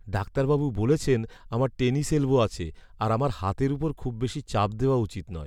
ডাক্তারবাবু বলেছেন আমার টেনিস এলবো আছে আর আমার হাতের উপর খুব বেশি চাপ দেওয়া উচিৎ নয়।